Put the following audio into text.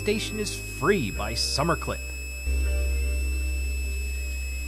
Station is free by Summerclip.